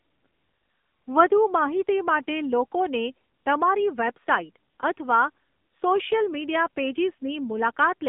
વધુ માહિતી માટે લોકોને તમારી વેબસાઇટ અથવા સોશિયલ મીડિયા પેજિસની મુલાકાત